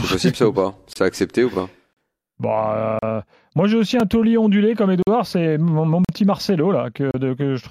C'est possible ça ou pas C'est accepté ou pas bah, euh, moi j'ai aussi un taulier ondulé comme Edouard, c'est mon, petit Marcelo là que, que je